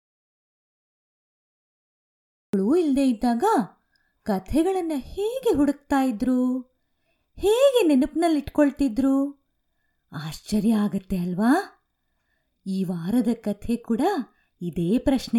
ಇಲ್ಲದೆ ಇದ್ದಾಗ ಕಥೆಗಳನ್ನು ಹೇಗೆ ಹುಡುಕ್ತಾ ಇದ್ರು ಹೇಗೆ ನೆನಪಿನಲ್ಲಿಟ್ಕೊಳ್ತಿದ್ರು ಆಶ್ಚರ್ಯ ಆಗತ್ತೆ ಅಲ್ವಾ ಈ ವಾರದ ಕಥೆ ಕೂಡ ಇದೇ ಪ್ರಶ್ನೆಗೆ